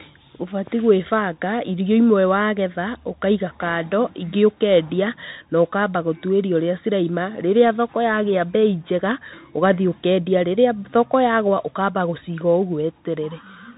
Ũbatiĩ gwĩbanga, irio imwe wagetha ũkaiga kando, ingĩ ũkendia, na ũkamba gũtuĩria ũrĩa cirauma. Rĩrĩa thoko yagĩa mbei njega ũgathiĩ ũkendia, rĩrĩa thoko yagũa ũkamba gũciga o ũguo weterere.